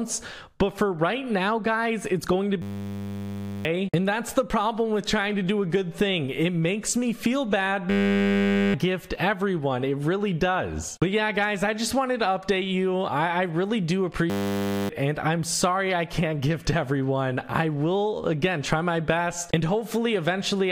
but for right now, guys, it's going to day. And that's the problem with trying to do a good thing. It makes me feel bad gift everyone. It really does. But yeah, guys, I just wanted to update you. I, I really do appreciate And I'm sorry I can't gift everyone. I will, again, try my best. And hopefully, eventually,